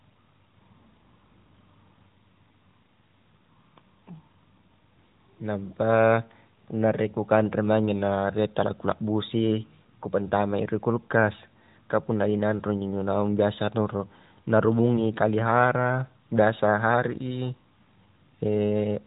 nampa punna rie kukanre mange na rie tala kulabbusi, kupantamai ri kulkas kah punna dinanrongi njo naung biasa naro narumungi i kalihara, biasa hari i